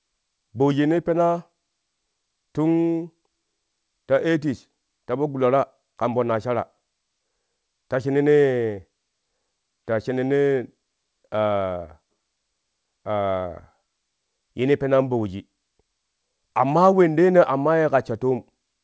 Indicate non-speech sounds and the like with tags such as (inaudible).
bauji yeno penaa tun ta eet is ta po gulara kan po anasara ta sheno nee ta sheno nee (hesitation) yeno penaan bauji amma wende ye ne ammaa ye ka sha toom